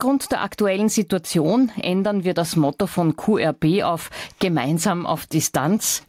Aufgrund der aktuellen Situation ändern wir das Motto von QRB auf Gemeinsam auf Distanz,